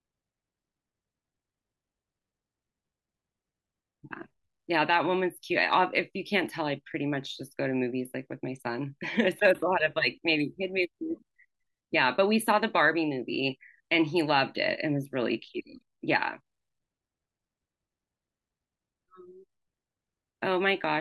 Yeah, Yeah, that one was cute. I, if you can't tell, I pretty much just go to movies like with my son. So it's a lot of like maybe kid movies. Yeah, but we saw the Barbie movie and he loved it and was really cute. Yeah. Oh my gosh,